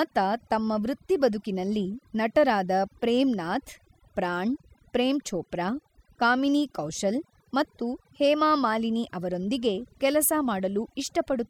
ಆತ ತಮ್ಮ ವೃತ್ತಿಬದುಕಿನಲ್ಲಿ, ನಟರಾದ ಪ್ರೇಮ್ ನಾಥ್, ಪ್ರಾಣ್, ಪ್ರೇಮ್ ಚೋಪ್ರಾ, ಕಾಮಿನಿ ಕೌಶಲ್ ಮತ್ತು ಹೇಮಾ ಮಾಲಿನಿ ಅವರೊಂದಿಗೆ ಕೆಲಸ ಮಾಡಲು ಇಷ್ಟಪಡುತ್ತಿದ್ದರು.